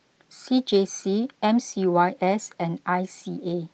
C J C M C Y S and I C A